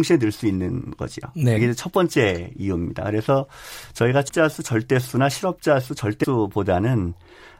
동시에 늘 수 있는 거지요. 네. 그게 첫 번째 이유입니다. 그래서 저희가 취업자 수 절대수나 실업자 수 절대수보다는